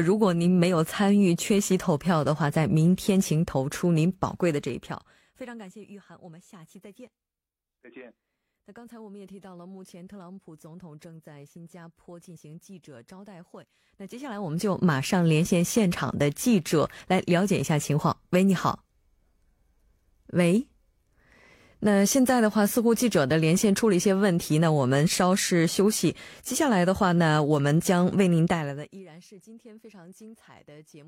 如果您没有参与缺席投票的话，在明天请投出您宝贵的这一票。非常感谢玉涵，我们下期再见。再见。那刚才我们也提到了，目前特朗普总统正在新加坡进行记者招待会。那接下来我们就马上连线现场的记者来了解一下情况。喂，你好。喂。那现在的话，似乎记者的连线出了一些问题那我们稍事休息。接下来的话呢，我们将为您带来的依然是今天非常精彩的节